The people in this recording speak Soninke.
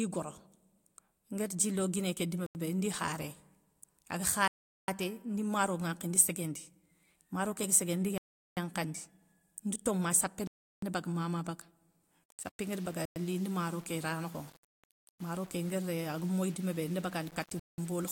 goro. Nguéri dji lo guiné ké dima bé ndi kha rey, aga khaaté, ndi maro nwankhi, ndi séguéndi, maro kégua ségué ndi yankhandi, ndi tomou ma sappé ni baga ma ma baga, sapé nguérr baga li ndi maro ké ra nokho ŋa, maro ké nguéri rey, aga moy dima bé nda agandi kati mbolou